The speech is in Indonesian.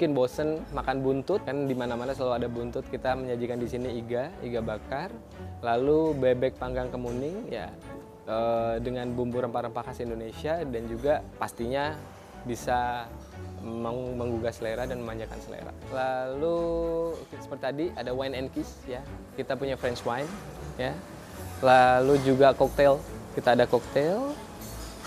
bosen makan buntut kan di mana-mana selalu ada buntut. Kita menyajikan di sini iga, iga bakar, lalu bebek panggang kemuning ya Eh, dengan bumbu rempah-rempah khas Indonesia dan juga pastinya bisa menggugah selera dan memanjakan selera. Lalu seperti tadi ada wine and kiss ya. Kita punya French wine ya. Lalu juga cocktail. Kita ada cocktail